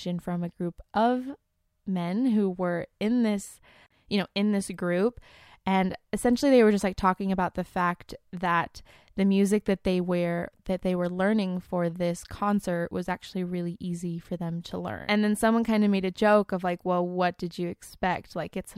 from a group of men who were in this, you know, in this group and essentially, they were just like talking about the fact that the music that they were that they were learning for this concert was actually really easy for them to learn. And then someone kind of made a joke of like, "Well, what did you expect? Like it's